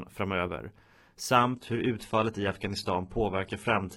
framöver samt hur utfallet i Afghanistan påverkar framtiden